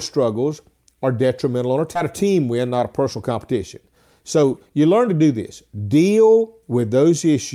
struggles are detrimental on a team. about a team win, not a personal competition. So you learn to do this. Deal with those issues